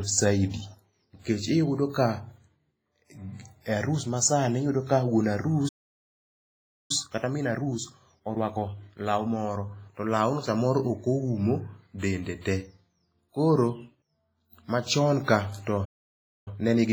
saidi nikech iyudo ka,e arus masani uyudo ka wuon arus kata min arus orwako lau moro to lao no samoro ok oumo dende tee, koro machon ka ne nigi